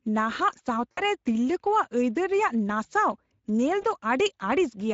ᱱᱟᱦᱟᱜ ᱥᱟᱶᱛᱟᱨᱮ ᱛᱤᱨᱞᱟᱹ ᱠᱚᱣᱟᱜ ᱟᱹᱭᱫᱟᱹᱨ ᱨᱮᱭᱟᱜ ᱱᱟᱥᱟᱣ ᱧᱮᱞᱫᱚ ᱟᱹᱰᱤ ᱟᱹᱲᱤᱥ ᱜᱮᱭᱟ